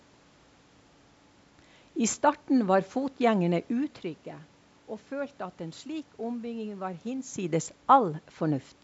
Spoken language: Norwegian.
I starten var fotgjengerne utrygge og følte at en slik ombygging var hinsides all fornuft.